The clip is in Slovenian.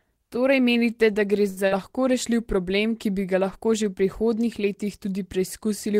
Torej menite, da gre za lahko rešljiv problem, ki bi ga lahko že v prihodnjih letih tudi preizkusili